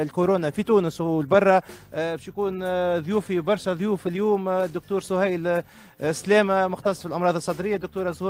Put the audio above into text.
الكورونا في تونس والبرة آه، باش يكون آه، ضيوفي برشا ضيوف اليوم الدكتور سهيل سلامه مختص في الامراض الصدريه الدكتوره زهور